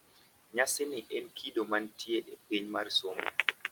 Nyasini en kido mantie e piny mar somo.